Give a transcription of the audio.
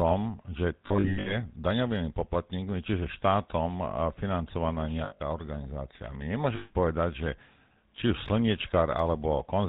tom, že to je daňovými poplatníkmi, čiže štátom financovaná nejaká organizácia. My nemôžeš povedať, že či už slniečkar alebo